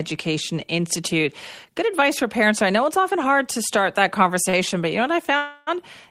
Education Institute. Good advice for parents. I know it's often hard to start that conversation, but you know what I found?